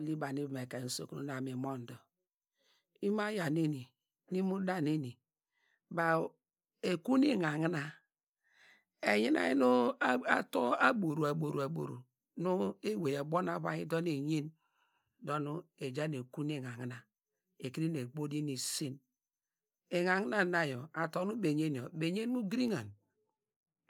yi banu ivom ekein usokun na nu me mi mon yor dor ekun enanina imo da neni yor, baw enyanu ator aboru aboru aboru nu ewey abo nu avai nu eyen nu eja ekun en̄an̄in̄a, ekuru nu egbedine isen, en̄an̄inã na yor ator nu baw eyenyor baw eyen mu udamu